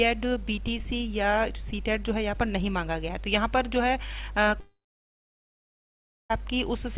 BEd BTC या CTET e जो है यहाँ पर नहीं मांगा गया है तो यहाँ पर जो है आ, आपकी उस